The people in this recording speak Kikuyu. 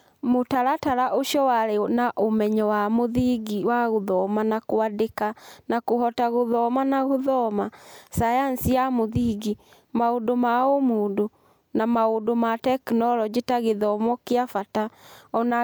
Mũtaratara ũcio warĩ na ũmenyo wa mũthingi wa gũthoma na kwandĩka na kũhota gũthoma na gũthoma, sayansi ya mũthingi, maũndũ ma ũmũndũ, na maũndũ ma tekinolonjĩ ta gĩthomo kĩa bata - o na